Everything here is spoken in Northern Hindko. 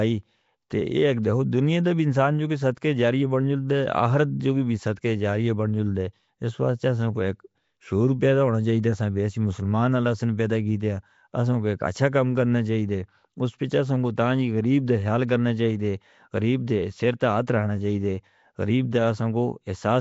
لائی۔ تو یہ ایک دنیا دے بھی انسان جو کہ صدقے جاریہ بن جندے، آخرت جو بھی صدقے جاریہ بن جندے، اس واسطے ہمیں کوئی ایک شعور پیدا ہونا چاہیدے، ہمیں ویسے مسلمان اللہ سے پیدا کیتے ہیں، ہمیں کوئی ایک اچھا کام کرنا چاہیدے، اس پچھر ہمیں کوئی غریب دے حال کرنا چاہیدے، غریب دے سر تے ہاتھ رہنا چاہیدے، غریب دے ہمیں کوئی احساس